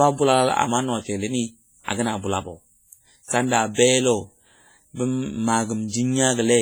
bulala amma nɔ swellinyi a bula bo sanda be lɔ mə magəm jinya gəle